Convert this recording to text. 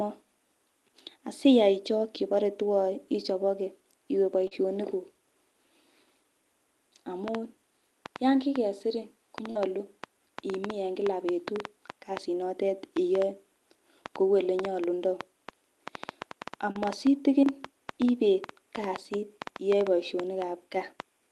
asiyai ichoki bore twoe ichoboke iwee boishonik kuk amun yon kikesirin konyolu imiin en kila betut kasit notet iyoe kou olenyolundoo amositikin ibet kasit iyoe boishonikab gaa.